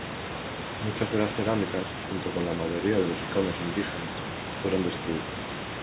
Muchas de las cerámicas, junto con la mayoría de los íconos indígenas, fueron destruidas.